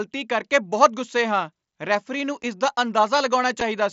ਗ਼ਲਤੀ ਕਰਕੇ ਬਹੁਤ ਗੁੱਸੇ ਹਾਂ! ਰੈਫਰੀ ਨੂੰ ਇਸ ਦਾ ਅੰਦਾਜ਼ਾ ਲਗਾਉਣਾ ਚਾਹੀਦਾ